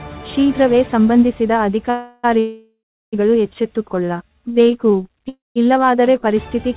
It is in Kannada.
ಶೀಘ್ರವೇ ಸಂಬಂಧಿಸಿದ ಅಧಿಕಾರಿಗಳು ಎಚ್ಚೆತ್ತುಕೊಳ್ಳ ಬೇಕು ಇಲ್ಲವಾದರೆ ಪರಿಸ್ಥಿತಿ